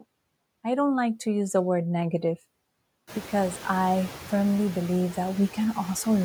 I don't like to use the word negative because I firmly believe that we can also